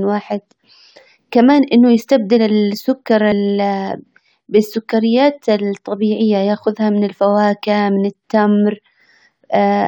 واحد كمان انه يستبدل السكر بالسكريات الطبيعية ياخذها من الفواكه من التمر